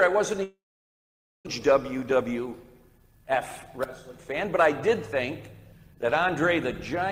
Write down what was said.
I wasn't a WWF wrestling fan, but I did think that Andre the Giant